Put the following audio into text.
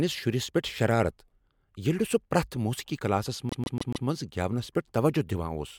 شُرس پٮ۪ٹھ شرارتھ ییٚلہ نہٕ سُہ پریتھ موٗسیٖقی کلاسس منٛز گٮ۪ونس پٮ۪ٹھ توجہ دوان اوس۔